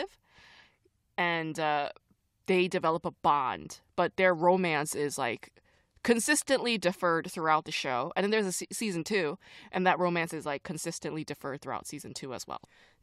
and uh, they develop a bond. But their romance is like consistently deferred throughout the show. And then there's a se- season two, and that romance is like consistently deferred throughout season two as well.